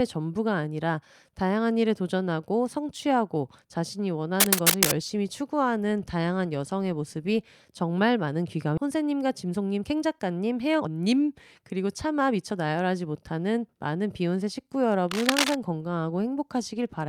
전부가 아니라 다양한 일에 도전하고 성취하고 자신이 원하는 것을 열심히 추구하는 다양한 여성의 모습이 정말 많은 귀감이 혼세님과 짐송님, 캥작가님, 혜영언님 그리고 차마 미쳐 나열하지 못하는 많은 비욘세 식구 여러분 항상 건강하고 행복하시길 바라요.